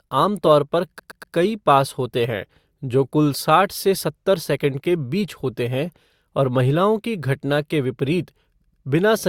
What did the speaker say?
आमतौर पर कई पास होते हैं जो कुल साठ से सत्तर सेकंड के बीच होते हैं और महिलाओं की घटना के विपरीत बिना